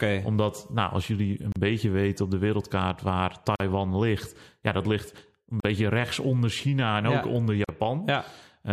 Okay. Omdat, nou, als jullie een beetje weten op de wereldkaart waar Taiwan ligt, ja, dat ligt een beetje rechts onder China en ook onder Japan. Ja.